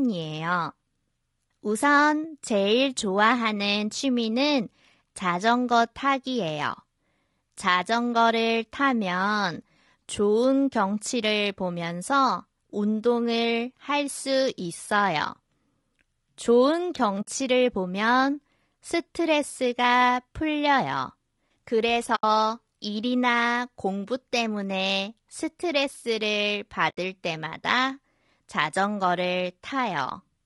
때문이에요. 우선 제일 좋아하는 취미는 자전거 타기예요. 자전거를 타면 좋은 경치를 보면서 운동을 할 수 있어요. 좋은 경치를 보면 스트레스가 풀려요. 그래서 일이나 공부 때문에 스트레스를 받을 때마다 자전거를 타요.